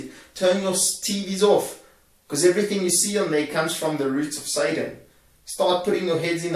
Turn your TVs off. Because everything you see on there comes from the roots of Satan. Start putting your heads in the